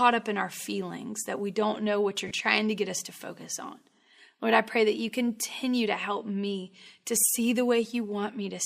up in our feelings that we don't know what you're trying to get us to focus on. Lord, I pray that you continue to help me to see the way you want me to